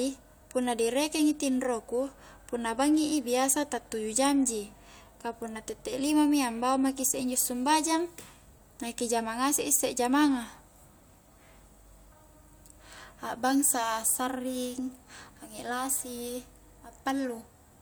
punna direkengi tinro ku punna bangngi i biasa ta tuju jang ji ka punna tette-tette lima mi ambaung maki isse injo sumbajang na ki jama ngasek mi isse jamanga a'bangsa a sarring, a ngiklasi, appallu